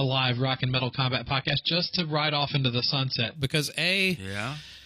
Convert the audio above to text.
live rock and metal combat podcast just to ride off into the sunset because a yeah